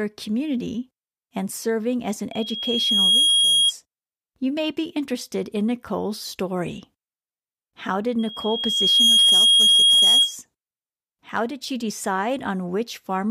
community, and serving as an educational resource, you may be interested in Nicole's story. How did Nicole position herself for success? How did she decide on which farmers